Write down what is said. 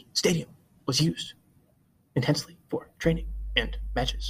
stadium was used intensely for training and matches.